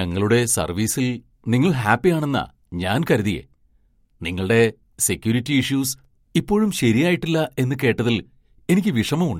ഞങ്ങളുടെ സർവീസിൽ നിങ്ങൾ ഹാപ്പിയാണെന്നാ ഞാൻ കരുതിയെ. നിങ്ങൾടെ സെക്യൂരിറ്റി ഇഷ്യൂസ് ഇപ്പോഴും ശരിയായിട്ടില്ല എന്ന് കേട്ടതിൽ എനിക്ക് വിഷമമുണ്ട്.